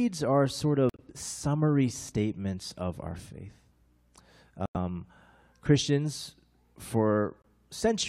are sort of summary statements of our faith. Um, Christians, for centuries